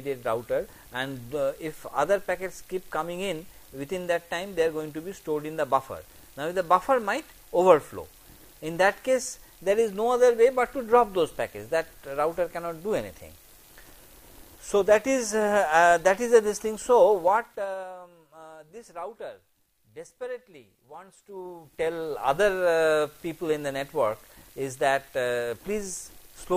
router. And uh, if other packets keep coming in within that time, they are going to be stored in the buffer. Now the buffer might overflow. In that case, there is no other way but to drop those packets. That router cannot do anything. So that is uh, uh, that is this thing. So what um, uh, this router desperately wants to tell other people in the network is that please slow